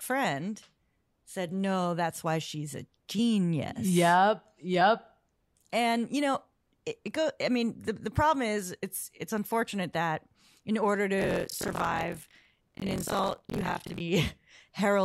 friend said, no, that's why she's a genius. Yep. Yep. And you know, it, go. I mean, the the problem is it's it's unfortunate that in order to survive an insult, you have to be